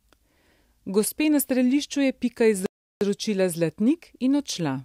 Gospe na strelišču je Pika izročila zlatnik in odšla.